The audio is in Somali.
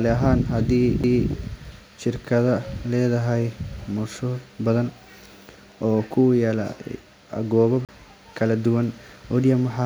ahaan, haddii shirkad leedahay mashruucyo badan oo ku kala yaalla gobollo kala duwan, ODM waxay